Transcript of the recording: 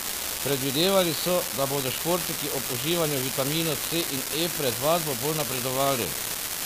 Predvidevali so, da bodo športniki ob uživanju vitaminov C in E pred vadbo bolj napredovali.